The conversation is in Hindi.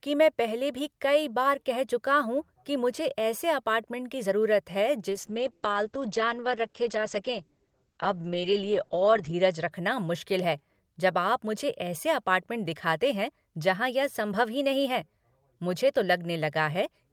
मैं पहले भी कई बार कह चुका हूँ कि मुझे ऐसे अपार्टमेंट की जरूरत है जिसमें पालतू जानवर रखे जा सकें। अब मेरे लिए और धीरज रखना मुश्किल है जब आप मुझे ऐसे अपार्टमेंट दिखाते है जहाँ यह संभव ही नहीं है। मुझे तो लगने लगा है